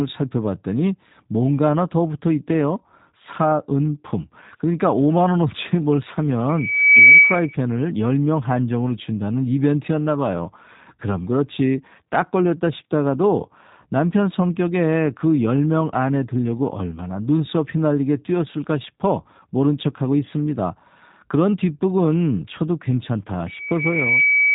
살펴봤더니 뭔가 하나 더 붙어 있대요. 사은품. 그러니까 5만원어치 뭘 사면 이런 프라이팬을 10명 한정으로 준다는 이벤트였나 봐요. 그럼 그렇지. 딱 걸렸다 싶다가도 남편 성격에 그 10명 안에 들려고 얼마나 눈썹 휘날리게 뛰었을까 싶어 모른 척하고 있습니다. 그런 뒷북은 쳐도 괜찮다 싶어서요.